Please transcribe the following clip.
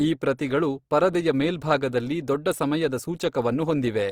ಈ ಪ್ರತಿಗಳು ಪರದೆಯ ಮೇಲ್ಭಾಗದಲ್ಲಿ ದೊಡ್ಡ ಸಮಯದ ಸೂಚಕವನ್ನು ಹೊಂದಿವೆ.